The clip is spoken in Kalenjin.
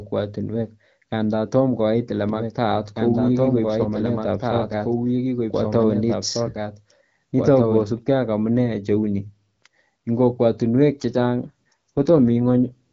kokwotinuek nganda tomo koit olemaktaat kuo ye kikoip somanetak sokat kwo taonit. Nitok kosipke ak amune cheuni, eng kokwotinwek chechang kotogomi